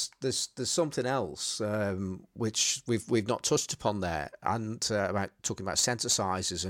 there's, there's something else um, which we've we've not touched upon there, and uh, about talking about sensor sizes